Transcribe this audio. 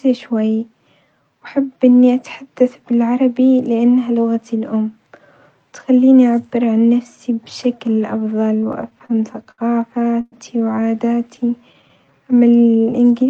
شوي، بحب إني أتحدث بالعربي لأنها لغتي الأم وتخليني أعبر عن نفسي بشكل أفظل وأفهم ثقافاتي وعاداتي، أما الإنجليزي